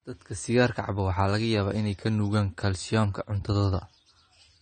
Dadka sigaarka cabba waxaa laga yaabaa inay ka nuugaan kalsiyumka cuntadooda.